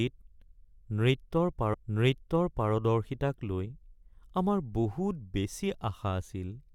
নৃত্যৰ পাৰদৰ্শিতাক লৈ আমাৰ বহুত বেছি আশা আছিল।